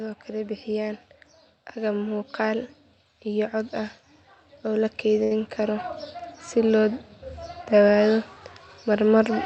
kale bixiyaan agab muuqaal iyo cod ah oo la kaydin karo si loo daawado marar